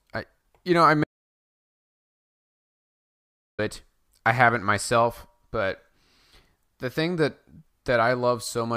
I you know, I it. I haven't myself, but the thing that that I love so